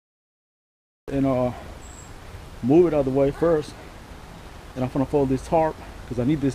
and uh, move it out of the way first. And I'm gonna fold this tarp because I need this